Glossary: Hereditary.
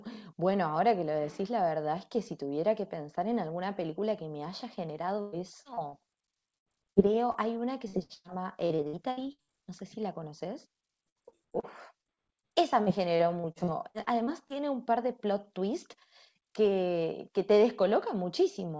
Bueno, ahora que lo decís, la verdad es que si tuviera que pensar en alguna película que me haya generado eso, creo hay una que se llama Hereditary, no sé si la conoces. Uf, esa me generó mucho. Eh, Además tiene un par de plot twist que, que te descolocan muchísimo.